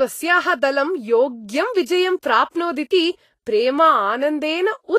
स्वस्याः दलं योग्यं विजयं प्राप्नोदिति प्रेमा आनन्देन